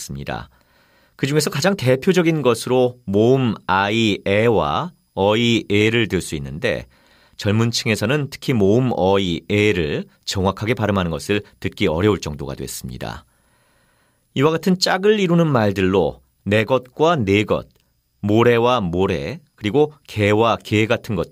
있습니다. 그 중에서 가장 대표적인 것으로 모음 아이 에와 어이 에를 들 수 있는데 젊은 층에서는 특히 모음 어이 에를 정확하게 발음하는 것을 듣기 어려울 정도가 됐습니다. 이와 같은 짝을 이루는 말들로 내 것과 내 것, 모래와 모래, 그리고 개와 개 같은 것들이